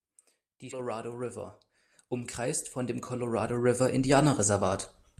Die Colorado River, umkreist von dem Colorado-River-Indianerreservat.